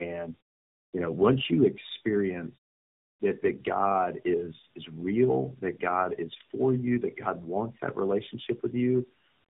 and you know once you experience that that god is is real that god is for you that god wants that relationship with you